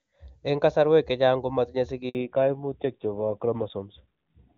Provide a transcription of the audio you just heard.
Eng' kasarwek chechang' komatinye sigik kaimutikchebo chromosomes